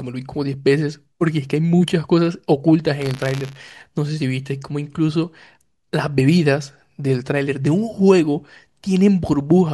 me lo vi como diez veces, porque es que hay muchas cosas ocultas en el tráiler. No sé si viste como incluso las bebidas del tráiler de un juego tienen burbujas.